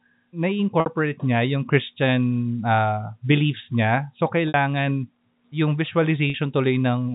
na-incorporate niya yung Christian uh, beliefs niya. So, kailangan yung visualization tuloy ng